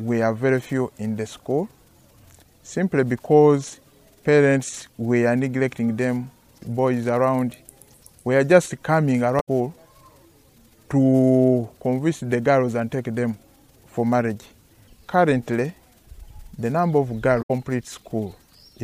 were very few in the school simply because parents were neglecting them, boys around were just coming around school to convince the girls and take them for marriage. Currently, the number of girls complete school